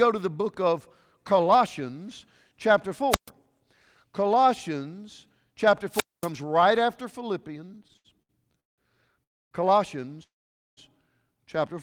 go to the book of Colossians, chapter 4. Colossians, chapter comes right after Philippians. Colossians, chapter